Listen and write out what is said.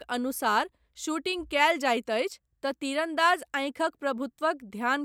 अनुसार शूटिंग कयल जाइत अछि तँ तीरन्दाज आँखिक प्रभुत्वक ध्यान